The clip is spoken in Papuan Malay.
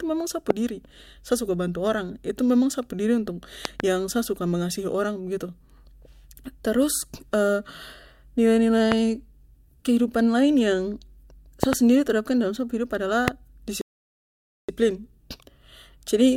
memang sa pu diri sa suka bantu orang itu memang sa pu diri untuk yang sa suka mengasihi orang begitu terus nilai nilai kehidupan lain yang sa sendiri terapkan dalam sa pu hidup adalah disiplin jadi